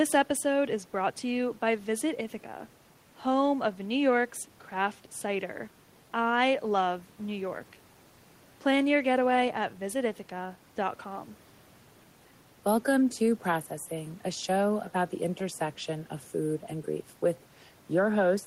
This episode is brought to you by Visit Ithaca, home of New York's craft cider. I love New York. Plan your getaway at visitithaca.com. Welcome to Processing, a show about the intersection of food and grief with your hosts,